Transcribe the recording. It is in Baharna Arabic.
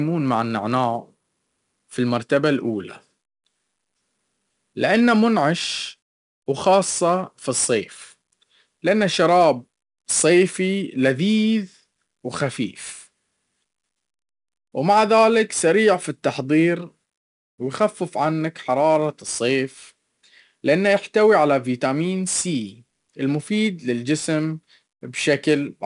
الليمون مع النعناع في المرتبة الأول لأنه منعش وخاصة في الصيف لأنه شراب صيفي لذيذ وخفيف ومع ذلك سريع في التحضير ويخفف عنك حرارة الصيف لانه يحتوي على فيتامن سي المفيد للجسم بشكل